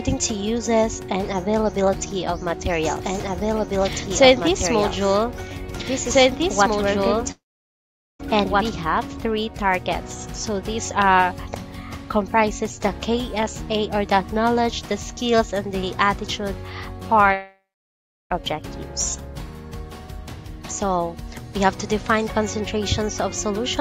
to uses and availability of materials. So in this module, this is what we're going to and we have three targets so these are comprises the KSA or the knowledge, the skills, and the attitude part objectives. So we have to define concentrations of solutions